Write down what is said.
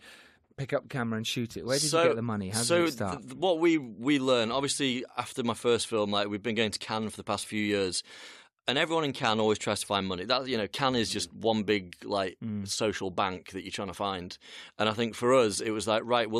pick up camera and shoot it? Where did so, you get the money? How so it start? Th- what we we learn obviously after my first film, like we've been going to Cannes for the past few years, and everyone in Cannes always tries to find money. That you know, Cannes is just one big like mm. social bank that you're trying to find. And I think for us, it was like right, well,